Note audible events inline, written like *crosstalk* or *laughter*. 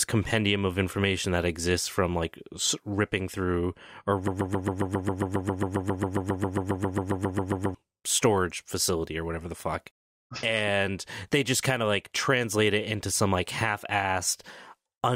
compendium of information that exists from like ripping through or reading storage facility or whatever the fuck. *laughs* and they just kind of like translate it into some like half assed